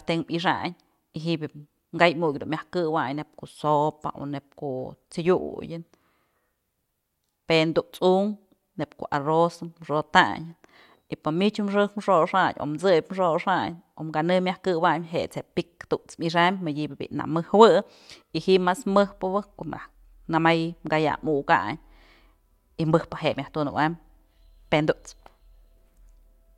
sarten mi'ixayn y ji'ib kay mukyë dun myaj këwayn neyb ko'o sopa o neyb ko'o t'sëdyutyën pen tut's unkë ko'o arroz xodotayn y pë mich xëjk xoxayn o t'sëp xoxayn o kanë myaj këwayn je'ts je'e pikë tu's mixaynbyë madyëbë bi'i na mëjue y jij'i mas mëjpëbë ko'o najk nëmay kayayn mukayn y mëjpë je'e myaj tunëwaym pën tut's.